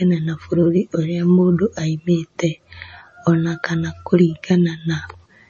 na bũrũri ũrĩa mũndũ aimĩte, ona kana kũringana na,